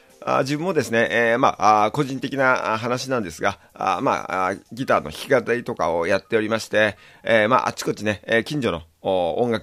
あ自分もですね、えー、まあ、個人的な話なんですが、あまあ、ギターの弾き語りとかをやっておりまして、えー、まあ、あちこちね、近所の音楽